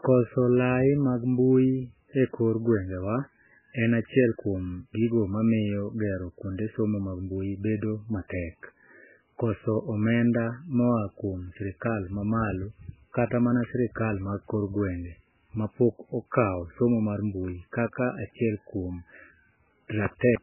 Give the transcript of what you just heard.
Koso lai mag mbui e kor gwengewa en achiel kuom gigo mamiyo gero kuonde somo mar mbui bedo matek, koso omenda moa kuom sirikaa mamalo kata amana sirikal ma kor gwenge mapok okawo somo mar mbui kaka achiel kuom rateke